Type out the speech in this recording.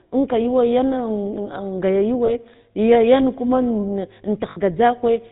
unka yuwe yare gaye yuwe yane kuma in intighka jzakwe